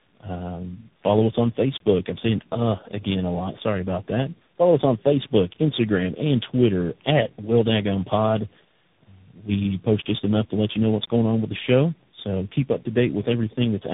Um, follow us on Facebook. I'm saying uh again a lot. Sorry about that. Follow us on Facebook, Instagram, and Twitter at Well Daggone Pod. Uh, we post just enough to let you know what's going on with the show. So keep up to date with everything that's